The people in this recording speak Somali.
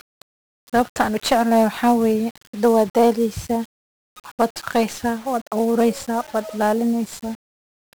sawabtan u jecelehe waxaa wayee hortaa waa daleysaa, waxba taqeysaa, waa awureysaa, waad ilalineysaa,